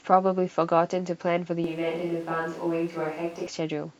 probably forgotten to plan for the event in advance owing to our hectic schedule